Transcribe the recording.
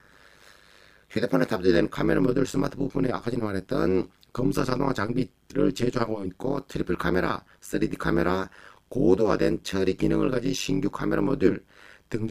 휴대폰에 탑재된 카메라 모듈 스마트 부품에 아까 전에 말했던 검사 자동화 장비를 제조하고 있고 트리플 카메라, 3D 카메라, 고도화된 처리 기능을 가진 신규 카메라 모듈, 등장